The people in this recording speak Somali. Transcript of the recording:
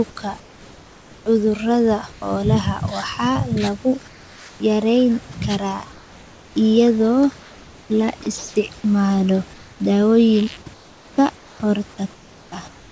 cudurrada xoolaha waxa lagu yarayn karaa iyadoo la isticmaalo dawooyin ka hortag ah.